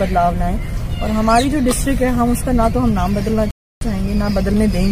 बदलाव लाएं और हमारी जो डिस्ट्रिक्ट है हम उसका ना तो हम नाम बदलना चाहेंगे ना बदलने